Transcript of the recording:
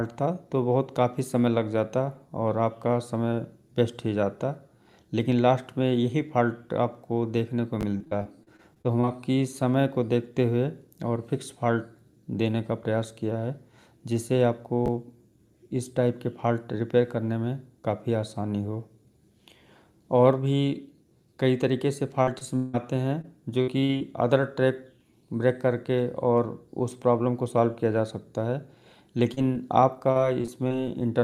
था तो बहुत काफ़ी समय लग जाता और आपका समय वेस्ट ही जाता लेकिन लास्ट में यही फॉल्ट आपको देखने को मिलता तो हम आपकी समय को देखते हुए और फिक्स फॉल्ट देने का प्रयास किया है जिससे आपको इस टाइप के फॉल्ट रिपेयर करने में काफ़ी आसानी हो और भी कई तरीके से फॉल्ट इसमें आते हैं जो कि अदर ट्रैक ब्रेक करके और उस प्रॉब्लम को सॉल्व किया जा सकता है लेकिन आपका इसमें इंटरनल